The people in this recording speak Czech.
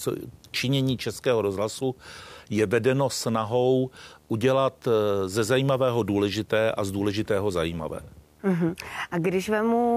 činění českého rozhlasu je vedeno snahou udělat eh, ze zajímavého důležité a z důležitého zajímavé. Uh-huh. A když vemu